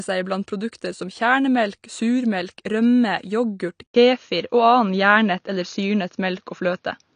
seg blant produkter som kjernemelk, surmelk, rømme, yoghurt, kefir og annen gjærnet eller syrnet melk og fløte.